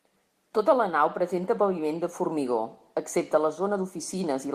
Tota la nau presenta paviment de formigó excepte la zona d'oficines i